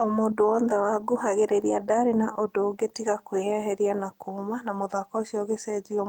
O mũndũ wothe wangũhagĩrĩria ndarĩ na ũndũ ũngĩ tiga kwĩyeheria na kuma na mũthako ũcio ũgĩcenjio